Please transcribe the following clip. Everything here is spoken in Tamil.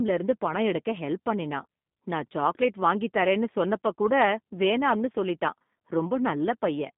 இருந்து பணம் எடுக்க ஹெல்ப் பண்ணுனான், நான் சாக்லேட் வாங்கித் தரேன்னு சொன்னப்ப கூட வேணாம்னு சொல்லிட்டான். ரொம்ப நல்ல பையன்.